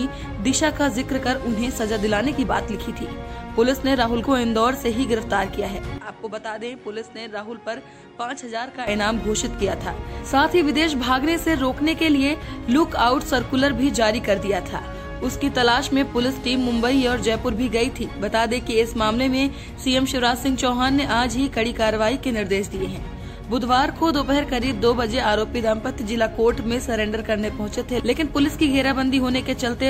दिशा का जिक्र कर उन्हें सजा दिलाने की बात लिखी थी पुलिस ने राहुल को इंदौर से ही गिरफ्तार किया है आपको बता दें पुलिस ने राहुल पर पाँच हजार का इनाम घोषित किया था साथ ही विदेश भागने से रोकने के लिए लुक आउट सर्कुलर भी जारी कर दिया था उसकी तलाश में पुलिस टीम मुंबई और जयपुर भी गई थी बता दें कि इस मामले में सीएम शिवराज सिंह चौहान ने आज ही कड़ी कार्रवाई के निर्देश दिए हैं बुधवार को दोपहर करीब दो बजे आरोपी दाम्पत्य जिला कोर्ट में सरेंडर करने पहुंचे थे लेकिन पुलिस की घेराबंदी होने के चलते